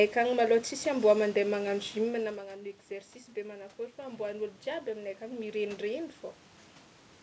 akagny malôha tsisy amboa mandeha magnano gym na magnano exercice be manakôry fa amboan'olo jiaby aminay akagny mirenireny fao.